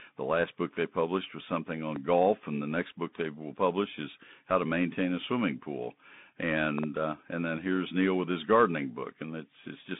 The last book they published was something on golf, and the next book they will publish is how to maintain a swimming pool. And uh, and then here's Neil with his gardening book, and it's it's just